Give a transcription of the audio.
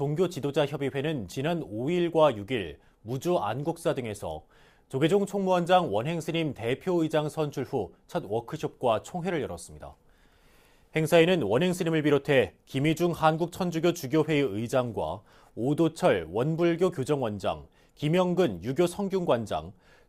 한국종교지도자협의회는 지난 5일과 6일 무주 안국사 등에서 조계종 총무원장 원행스님 대표의장 선출 후 첫 워크숍과 총회를 열었습니다. 행사에는 원행스님을 비롯해 김희중 한국천주교 주교회의 의장과 오도철 원불교 교정원장, 김영근 유교 성균관장,